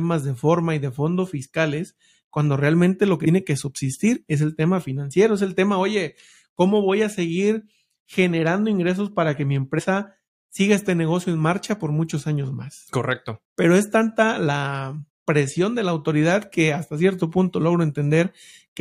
temas de forma y de fondo fiscales cuando realmente lo que tiene que subsistir es el tema financiero, es el tema, oye, ¿cómo voy a seguir generando ingresos para que mi empresa siga este negocio en marcha por muchos años más? Correcto. Pero es tanta la presión de la autoridad que hasta cierto punto logro entender que